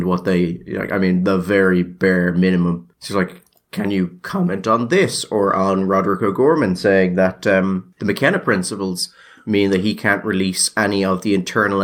what they like, I mean, the very bare minimum. She's like, can you comment on this or on Roderick O'Gorman saying that um, the McKenna principles mean that he can't release any of the internal